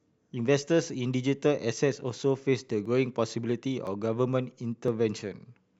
investors in digital assets also face the growing possibility of government intervention